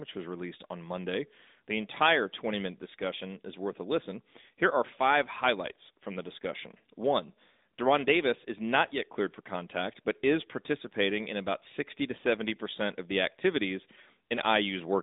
which was released on Monday. The entire 20 minute discussion is worth a listen. Here are five highlights from the discussion. One, De'Ron Davis is not yet cleared for contact, but is participating in about 60 to 70% of the activities and IU's